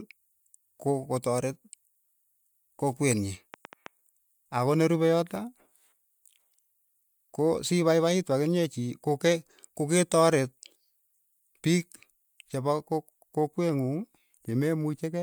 ko- kotoret kokwet nyi, ako ne rupe yotok, ko si paipaitu ak inyee chii ko ke ko ke toret piik chepo kok kokwet ng'ung yememuchi kei